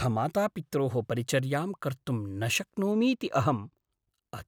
वृद्धमातापित्रोः परिचर्यां कर्तुं न शक्नोमीति अहम्